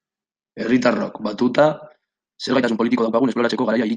Herritarrok, batuta, zer gaitasun politiko daukagun esploratzeko garaia iritsi